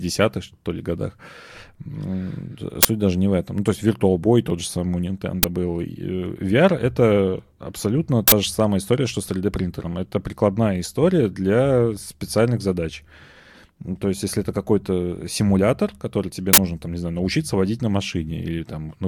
50-х, что ли, годах. Суть даже не в этом. Ну, то есть Virtual Boy тот же самый у Nintendo был. Э, VR — это абсолютно та же самая история, что с 3D-принтером. Это прикладная история для специальных задач. Ну, то есть, если это какой-то симулятор, который тебе нужно, там, не знаю, научиться водить на машине или там